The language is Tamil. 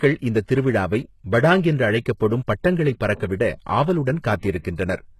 மக்கள் இந்த திருவிழாவை 'படாங்' என்று அழைக்கப்படும் பட்டங்களைப் பறக்கவிட ஆவலுடன் காத்திருக்கின்றனர்.